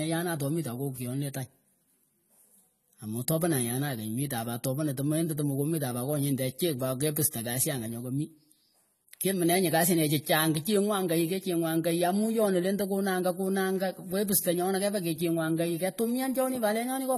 yonah tomitah ngoh kyonih leh tany omoh toponanyeh yanakang mitah pat topanah timah enda temokamiltan nyon nyindeh chik pat kepustan kasi angah nyoh kamih keminemyih kasinechi chang kichienguh angunyih kechenguh anghah yih amuh chonah lendah konangah konangah kepistah nyonah kepah kechenguh angah yii ketumiana chinih pat lenyoni